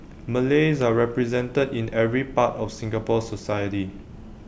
Malays are represented in every part of Singapore society